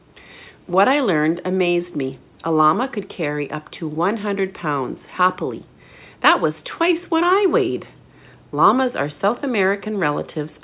What I learned amazed me. A llama could carry up to 100 pounds happily. That was twice what I weighed. Llamas are South American relatives